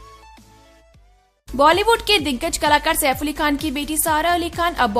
बॉलीवुड के दिग्गज कलाकार सैफ अली खान की बेटी सारा अली खान अब